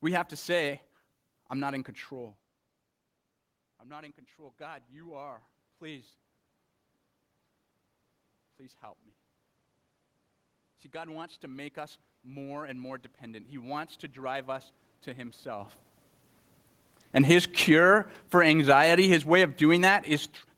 We have to say, I'm not in control. I'm not in control. God, you are. Please, please help me. See, God wants to make us more and more dependent, He wants to drive us to Himself. And His cure for anxiety, His way of doing that is th-